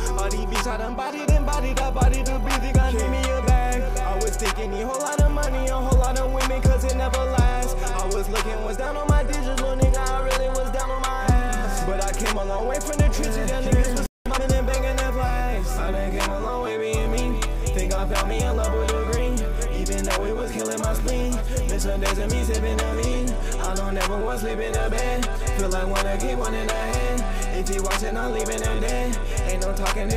All these bitches, I done bodied body, bodied, I bodied the beat, they gon' me a bag. I was taking a whole lot of money, a whole lot of women, cause it never lasts. I was looking, was down on my digits, little nigga. Came a long way from the trenches, yeah, niggas was momming and banging their place. I done came a long way being me. Think I found me in love with the green. Even though it was killing my spleen. Been some days of me sipping the lean. I don't ever want sleep in the bed. Feel like wanna keep one in the hand. If he watching, I'm leaving him dead. Ain't no talking,